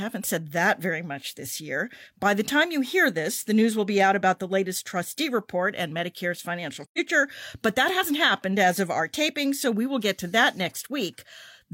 haven't said that very much this year. By the time you hear this, the news will be out about the latest trustee report and Medicare's financial future, but that hasn't happened as of our taping, so we will get to that next week.